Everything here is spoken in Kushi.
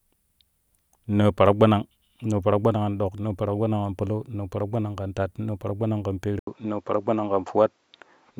naaparagbanang, naaparagbanang kan dok, naaparagbanang kan palau naaparagbanang kan tat naaparagbanang kan pereu naaparagbanang kan fuwat